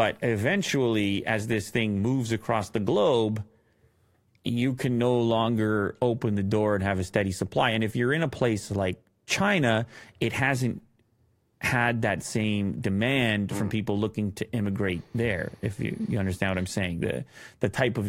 but eventually, as this thing moves across the globe, you can no longer open the door and have a steady supply. And if you're in a place like China, it hasn't had that same demand from mm. people looking to immigrate there. If you, you understand what I'm saying, the the type of